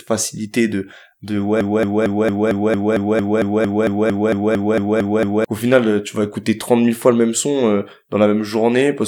facilité de, de ouais, au final, tu vas écouter 30 000 fois le même son euh, dans la même journée parce